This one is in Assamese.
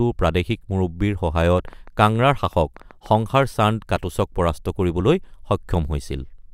প্ৰাদেশিক মুৰব্বীৰ সহায়ত কাংৰাৰ শাসক সংসাৰ চান্দ কাটোচক পৰাস্ত কৰিবলৈ সক্ষম হৈছিল।